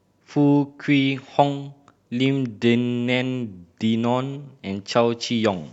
Foo Kwee Horng Lim Denan Denon and Chow Chee Yong